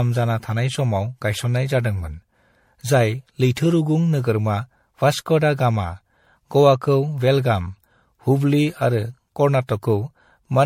जाना थानाय समाव गायसननाय जादोंमोन, जाय लैथोरुगुं नोगोरमा वास्को दा गामा, गोवाखौ बेलगाम, हुबली आरो कर्नाटकखौ